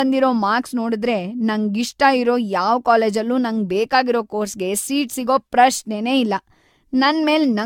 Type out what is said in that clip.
ಬಂದಿರೋ ಮಾರ್ಕ್ಸ್‌ ನೋಡುದ್ರೆ ನಂಗಿಷ್ಟ ಇರೋ ಯಾವ್‌ ಕಾಲೇಜಲ್ಲೂ ನಂಗ್‌ ಬೇಕಾಗಿರೋ ಕೋರ್ಸ್‌ಗೆ ಸೀಟ್‌ ಸಿಗೋ ಪ್ರಶ್ನೆನೇ ಇಲ್ಲ.. ನನ್‌ ಮೇಲ್‌